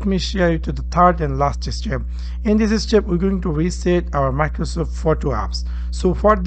me share you to the third and last step. In this step, we're going to reset our Microsoft Photo apps. So for